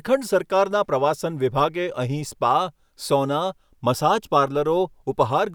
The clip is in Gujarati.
ઝારખંડ સરકારના પ્રવાસન વિભાગે અહીં સ્પા, સૉના, મસાજ પાર્લરો, ઉપાહારગૃહો